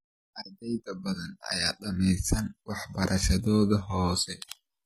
Arday badan ayaan dhameysan waxbarashadooda hoose.